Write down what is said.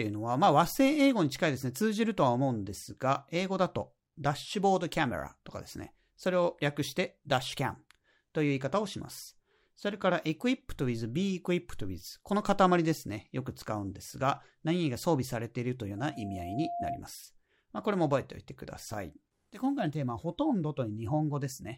いうのは、まあ和製英語に近いですね。通じるとは思うんですが、英語だとダッシュボードキャメラとかですね。それを略してダッシュキャンという言い方をします。それから equipped with, be equipped with この塊ですね。よく使うんですが、何が装備されているというような意味合いになります。まあ、これも覚えておいてください。で、今回のテーマはほとんどと日本語ですね。